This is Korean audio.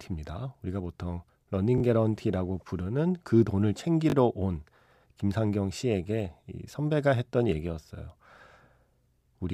개런티입니다. 우리가 보통 런닝 개런티라고 부르는 그 돈을 챙기러 온 김상경 씨에게 이 선배가 했던 얘기였어요. 우리